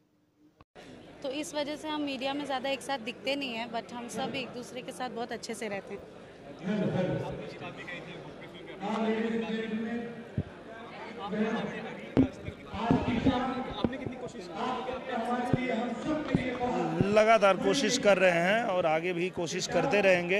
तो इस वजह से हम मीडिया में ज़्यादा एक साथ दिखते नहीं हैं बट हम सब एक दूसरे के साथ बहुत अच्छे से रहते हैं लगातार कोशिश कर रहे हैं और आगे भी कोशिश करते रहेंगे